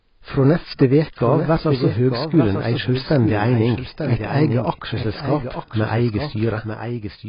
Frå neste veke av vert altså høgskulen ei sjølvstendig eining eit eige aksjeselskap med eige